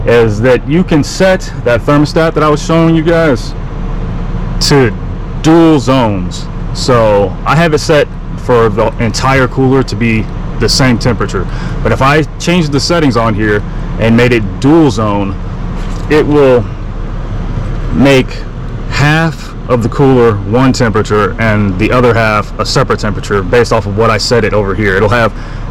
is that you can set that thermostat that I was showing you guys to dual zones so I have it set for the entire cooler to be the same temperature but if I change the settings on here and made it dual zone it will make half of the cooler one temperature and the other half a separate temperature based off of what I set it over here. It'll have